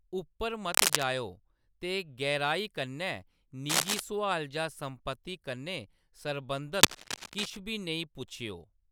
उप्पर मत जाएओ ते गैहराई कन्नै निजी सुआल जां संपत्ती कन्नै सरबंधत किश बी नेई पुच्छेओ।